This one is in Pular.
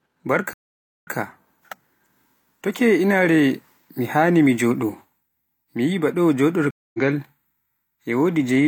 Barka, toye ke inaare nde mo joɗo, miyi ba ɗo joɗorngal ngal e wodi jeeyiɗo